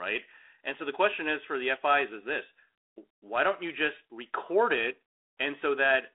right? And so the question is for the FIs is this: Why don't you just record it, and so that